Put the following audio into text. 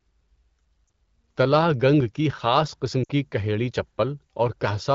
تَلہ گَنگ کی خاص قسم کی کهیڑی چپل اورکهسہ